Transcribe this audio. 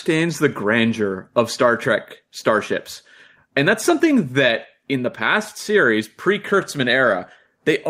understands the grandeur of Star Trek starships, and that's something that in the past series pre Kurtzman era they